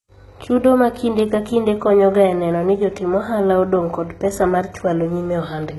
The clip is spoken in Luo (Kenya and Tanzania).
Chudo ma kinde ka kinde konyo ga e neno ni jotim ohala odong' kod pesa mar chwalo nyime ohandgi